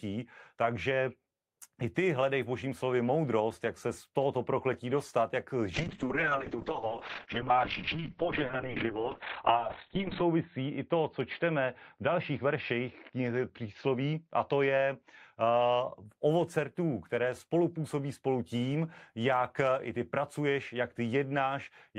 takže i ty hledej v božím slově moudrost, jak se z tohoto prokletí dostat, jak žít tu realitu toho, že máš žít požehnaný život a s tím souvisí i to, co čteme v dalších verších knihy přísloví a to je uh, ovoce rtů, které spolupůsobí spolu tím, jak eh, i ty pracuješ, jak ty jednáš,